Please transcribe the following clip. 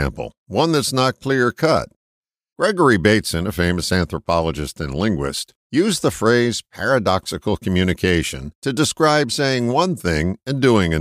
example, one that's not clear cut. Gregory Bateson, a famous anthropologist and linguist, used the phrase paradoxical communication to describe saying one thing and doing